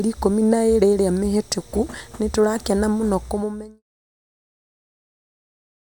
12 ĩrĩa mĩhĩtũku, nĩ tũrakena mũno kũmũmenyithia atĩ nĩ tũhotete gũtooria